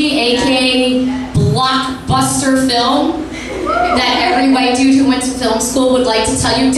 aka blockbuster film, that every white dude who went to film school would like to tell you